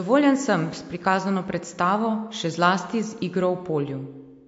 Zadovoljen sem s prikazano predstavo, še zlasti z igro v polju.